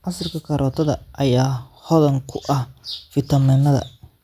Casiirka karootada ayaa hodan ku ah fiitamiinnada.